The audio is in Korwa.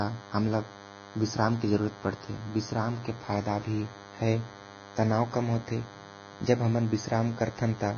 हमन ल विश्राम के जरूरत होथे। विश्राम तनाव ल